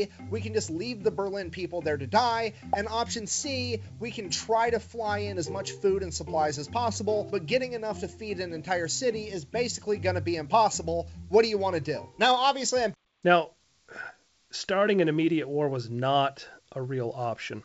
we can just leave the Berlin people there to die. And option C, we can try to fly in as much food and supplies as possible, but getting enough to feed an entire city is basically going to be impossible. What do you want to do? Now, obviously, I'm. Now, starting an immediate war was not a real option.